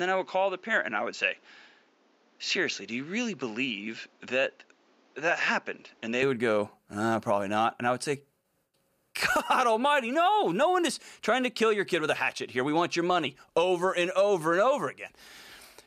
then I would call the parent and I would say, Seriously, do you really believe that that happened? And they would go, uh, Probably not. And I would say, God almighty, no, no one is trying to kill your kid with a hatchet here. We want your money over and over and over again.